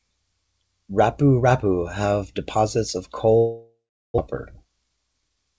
Rapu-Rapu have deposits of coal copper.